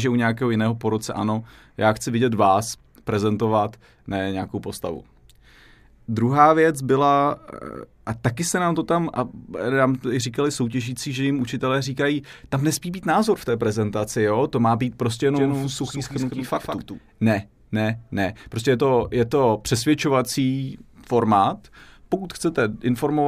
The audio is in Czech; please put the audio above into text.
že u nějakého jiného poroce ano. Já chci vidět vás prezentovat, ne nějakou postavu. Druhá věc byla, eh, a taky se nám to tam, a nám říkali soutěžící, že jim učitelé říkají, tam nespí být názor v té prezentaci, jo? to má být prostě jenom suchý schrnutí faktů. Ne, ne, ne. Prostě je to, je to přesvědčovací formát, pokud chcete informovat,